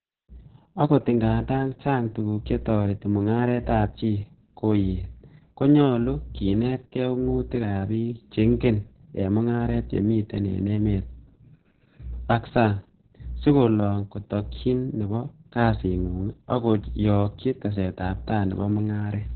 Ogot ngandan, chang tuguk che toretit mung'aretab chii koyet, ko nyolu kinetge ung'utik ab bik che echen en mung'aret chemiten en emet ak sang, si kolong' tokyin nebo kasing'ung ak kochokyi tesetabtab nebo mung'aret.